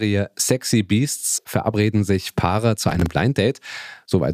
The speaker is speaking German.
Sexy Beasts verabreden sich Paare zu einem Blind Date. Soweit